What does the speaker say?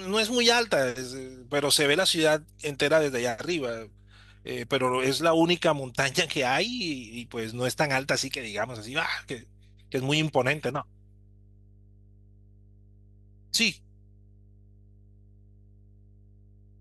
no es muy alta, es, eh, pero se ve la ciudad entera desde allá arriba. Eh, pero es la única montaña que hay y, y, pues no es tan alta, así que digamos así, ¡ah! que, que es muy imponente, ¿no? Sí,